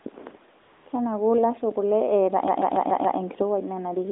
Kenaku lashoo kule eata enkirowuaj nanarikino.